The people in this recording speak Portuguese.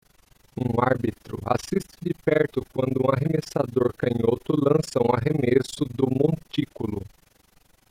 Um árbitro assiste de perto quando um arremessador canhoto lança um arremesso do montículo.